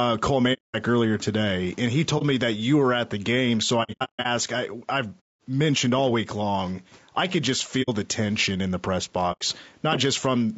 uh, Cole Manbeck earlier today, and he told me that you were at the game. So I got to ask. I, I've mentioned all week long. I could just feel the tension in the press box, not just from